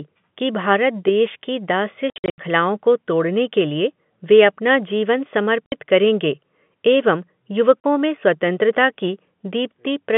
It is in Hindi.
कि भारत देश की दास्य श्रंखलाओं को तोड़ने के लिए, वे अपना जीवन समर्पित करेंगे, एवं, युवकों में स्वतंत्रता की, दीप्ति,